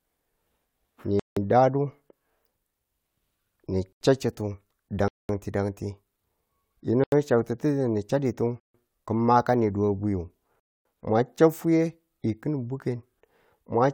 ni dadu ni cha chitu dangtidangti yinu cha btitu ni chaditu ki makani we bwiyu mwa cha fwiye nge ki̱nin bugen mwa